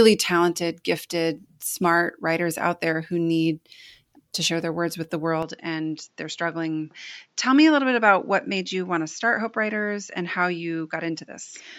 talented, gifted, smart writers out there who need to share their words with the world and they're struggling. Tell me a little bit about what made you want to start Hope Writers and how you got into this.